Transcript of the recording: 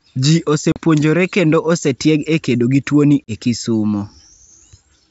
Ji osepuonjore kendo osetieg e kedo gi tuoni e Kisumo.